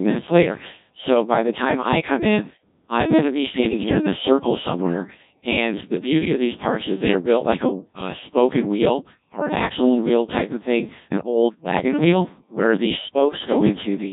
minutes later. So by the time I come in, I'm going to be standing here in the circle somewhere. And the beauty of these parks is they are built like a, a spoke and wheel or an axle and wheel type of thing, an old wagon wheel where these spokes go into the